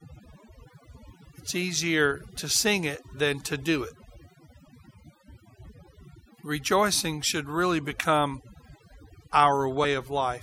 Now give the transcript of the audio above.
It's easier to sing it than to do it. Rejoicing should really become our way of life.